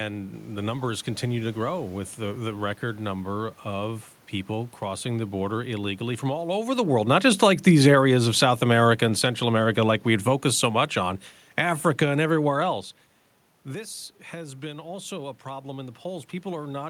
And the numbers continue to grow with the, the record number of people crossing the border illegally from all over the world, not just like these areas of South America and Central America, like we had focused so much on, Africa and everywhere else. This has been also a problem in the polls. People are not giving